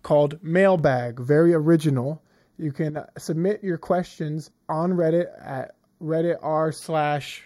called Mailbag, very original you can uh, submit your questions on Reddit at reddit r slash